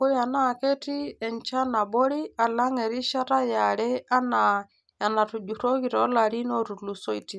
naa ketii enchan abori alang erishata yare anaa enatujurroki too larin ootulusoitie.